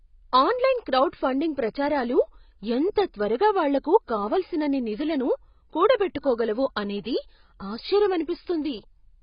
Online crowd funding ప్రచారాలు ఎంత త్వరగా వాళ్ళకు కావలసినన్ని నిధులను కూడబెట్టుకోగలవో అనేది ఆశ్చర్యమనిపిస్తుంది.